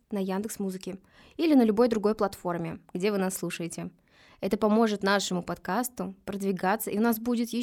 на Яндекс Музыке или на любой другой платформе, где вы нас слушаете. Это поможет нашему подкасту продвигаться, и у нас будет